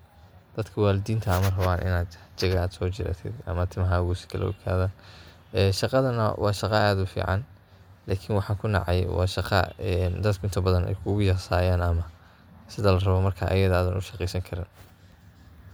dadka waladinta ma raban inad jago sojaratit ama timahaga sikale uu ekadan. Shaqadan ana wa shaqo ad ufican, lakin waxan kunacay wa shaqo dadka inta badhan ayay kugu yasayan sidaa larabaa ayada marka adhan ushaqesani karin.